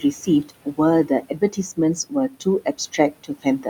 received were that advertisements were too abstract to fathom